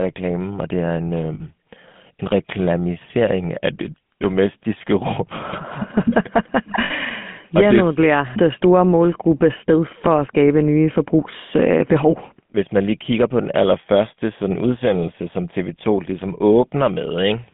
reklamen, og det er en, øhm, en reklamisering af det domestiske rum. Hjemmet bliver det store målgruppe sted for at skabe nye forbrugsbehov hvis man lige kigger på den allerførste sådan udsendelse, som TV2 ligesom åbner med, ikke?